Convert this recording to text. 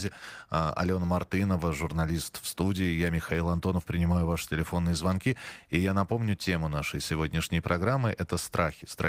А, Алена Мартынова, журналист в студии. Я, Михаил Антонов, принимаю ваши телефонные звонки. И я напомню тему нашей сегодняшней программы. Это страхи. Страхи,